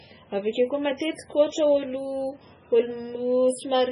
avy akeo koa matetika ôhatra ôlo ôlo somary